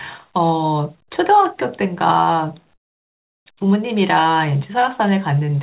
어, 초등학교 때인가 부모님이랑 이제 설악산을 갔는데